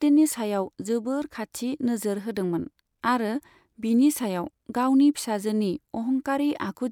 सायाव जोबोर खाथि नोजोर होदोंमोन, आरो बिनि सायाव गावनि फिसाजोनि अहंकारि आखु